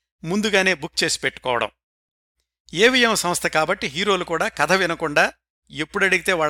ముందుగానే బుక్ చేసి పెట్టుకోవడం ఏవిఎం సంస్థ కాబట్టి హీరోలు కూడా కథ వినకుండా ఎప్పుడు అడిగితే